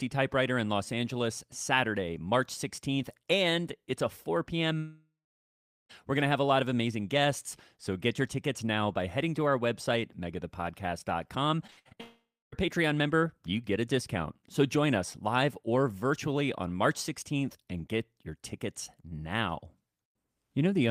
Typewriter in Los Angeles Saturday, March 16th, and it's a 4 p.m. We're going to have a lot of amazing guests, so get your tickets now by heading to our website, megathepodcast.com. a Patreon member, you get a discount. So join us live or virtually on March 16th and get your tickets now. You know the